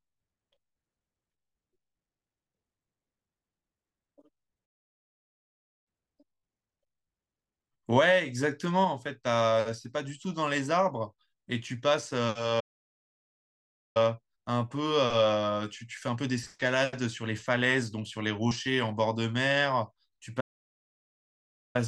Ouais, exactement. En fait, t'as- c'est pas du tout dans les arbres et tu passes euh, un peu, euh, tu, tu fais un peu d'escalade sur les falaises, donc sur les rochers en bord de mer. Tu passes